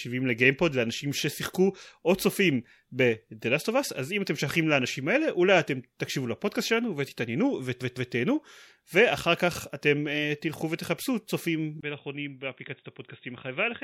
לגיימפוד לאנשים ששיחקו או צופים בדלסטובס אז אם אתם שייכים לאנשים האלה, אולי אתם תקשיבו לפודקאסט שלנו ותתעניינו ותהנו, ואחר כך אתם אה, תלכו ותחפשו צופים בלחונים באפליקציות הפודקאסטים החייבה עליכם,